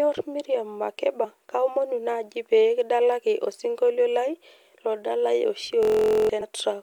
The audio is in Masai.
miriam makeba kaomonu naaji pee kidalaki osingolio lai lodalae oshi tena track